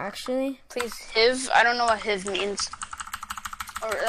Actually? Please hive. I don't know what hive means. Or that's